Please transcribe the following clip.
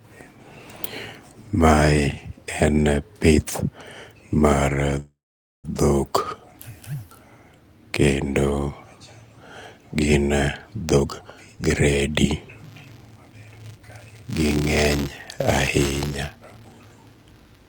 Mae en pith mar dhok, kendo gin dhog gredi ging'eny ahinya